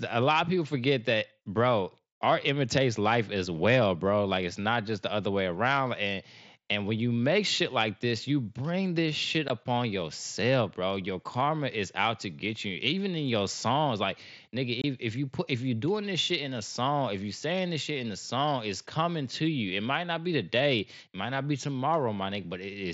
a lot of people forget that, bro art imitates life as well, bro. Like it's not just the other way around. And and when you make shit like this, you bring this shit upon yourself, bro. Your karma is out to get you. Even in your songs, like nigga, if, if you put if you doing this shit in a song, if you saying this shit in a song, it's coming to you. It might not be today, it might not be tomorrow, my nigga, but it is